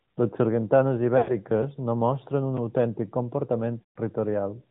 Les sargantanes ibèriques no mostren un autèntic comportament territorial.